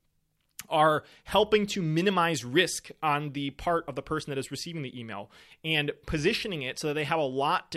are helping to minimize risk on the part of the person that is receiving the email and positioning it so that they have a lot to